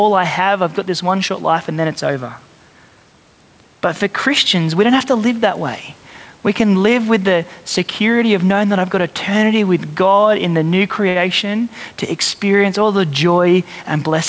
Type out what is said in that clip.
all I have. I've got this one short life and then it's over. But for Christians, we don't have to live that way. We can live with the security of knowing that I've got eternity with God in the new creation to experience all the joy and blessing